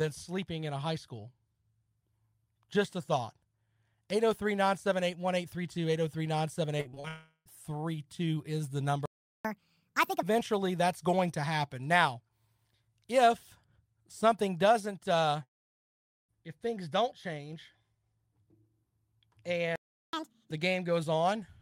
than sleeping in a high school. Just a thought. 803 978 1832. 803 978 1832 is the number. I think eventually that's going to happen. Now, if something doesn't uh, if things don't change and the game goes on,